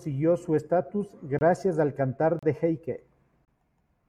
consiguió su estatus gracias al Cantar de Heike.